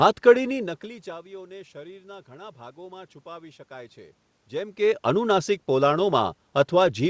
હાથકડીની નકલી ચાવીઓને શરીરના ઘણા ભાગોમાં છુપાવી શકાય છે, જેમ કે અનુનાસિક પોલાણોમાં અથવા